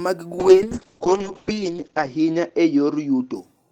mag gwen konyo piny ahinya e yor yuto.